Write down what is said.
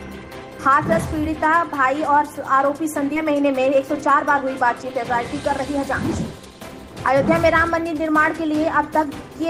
हाथरस पीड़िता भाई और आरोपी संदीप महीने में 104 बार हुई बातचीत एसआईटी कर रही है जांच अयोध्या में राम मंदिर निर्माण के लिए अब तक किए